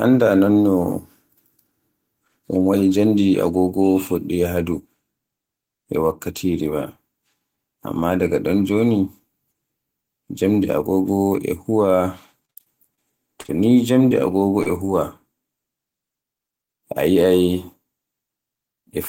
annda non un wa'i jamdi agogo fuɗɗi yahdu e wakkatire ba, Amma daga ɗon joni toni jamdi agogo e huwa, to ni jamdi agogo e huwa a yiai de